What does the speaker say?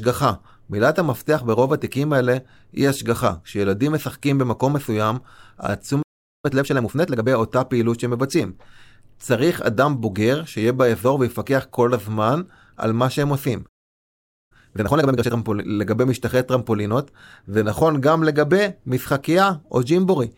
מילת המפתח ברוב התיקים האלה היא השגחה. כשילדים משחקים במקום מסוים, התשומת לב שלהם מופנית לגבי אותה פעילות שמבצעים. צריך אדם בוגר שיהיה באזור ויפקח כל הזמן על מה שהם עושים. זה נכון לגבי, טרמפול... לגבי משטחי טרמפולינות, זה נכון גם לגבי משחקייה או ג'ימבורי.